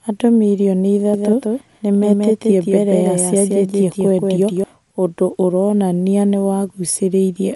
andũ mirioni ithatũ nĩmetĩtie mbere ya cianjĩtie kwendio ũndũ ũronania nĩwagucĩrĩirie